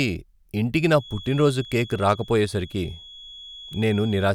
ఇంటికి నా పుట్టినరోజు కేక్ రాకపోయేసరికి నేను